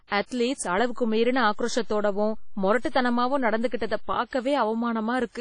Athletes அளவுக்கு மீறின ஆக்ரோஷத்தோடவும் மொரட்டுத்தனமாவும் நடந்துக்கிட்டத பாக்கவே அவமானமா இருக்கு.